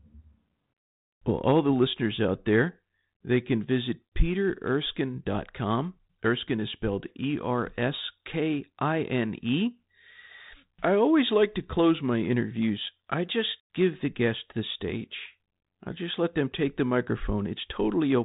Well, all the listeners out there, they can visit petererskine.com. Erskine is spelled E R S K I N E. I always like to close my interviews. I just give the guest the stage. I just let them take the microphone. It's totally